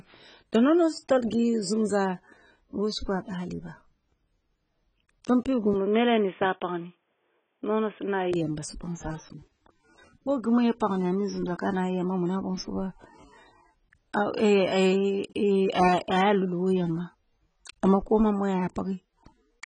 di nono tol gi nzumza mur a bali ba dompip mele su pakne nono su nabi yamba yamba mbongsam, bo aya lullulo wish yamba amma ko man mu aya page